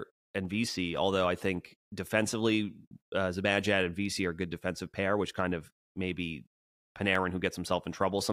and Vesey, although I think defensively, uh, Zibanejad and Vesey are a good defensive pair, which kind of maybe Panarin, who gets himself in trouble